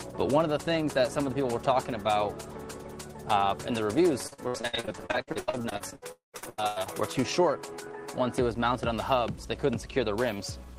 but one of the things that some of the people were talking about uh, in the reviews were saying that the factory lug nuts uh, were too short once it was mounted on the hub, so they couldn't secure the rims.